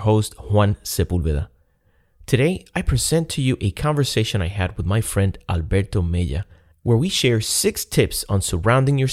host, Juan Sepulveda. Today, I present to you a conversation I had with my friend Alberto Mella, where we share six tips on surrounding